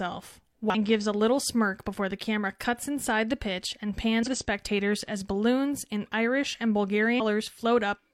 himself while and gives a little smirk before the camera cuts inside the pitch and pans the spectators as balloons in Irish and Bulgarian colors float up